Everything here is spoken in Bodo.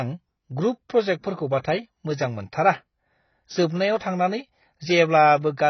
आं ग्रुप प्रजेकटफोरखौबाथाय मोजां मोनथारा; जोबनायाव थांनानै जेब्लाबो